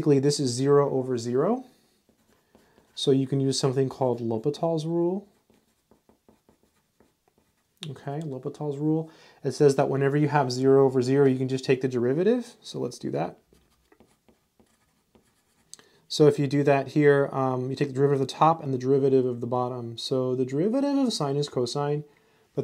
this is zero over zero. So you can use something called L'Hopital's rule. Okay, L'Hopital's rule. It says that whenever you have zero over zero, you can just take the derivative. So let's do that. So if you do that here, um, you take the derivative of the top and the derivative of the bottom. So the derivative of sine is cosine, but